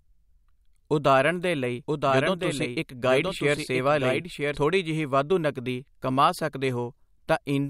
ਉਦਾਹਰਣ ਦੇ ਲਈ ਜਦੋਂ ਤੁਸੀਂ ਇੱਕ ਗਾਈਡ ਸ਼ੇਅਰ ਸੇਵਾ ਲਈ ਥੋੜ੍ਹੀ ਜਿਹੀ ਵਾਧੂ ਨਕਦੀ ਕਮਾ ਸਕਦੇ ਹੋ, ਤਾਂ ਈਂਧਣ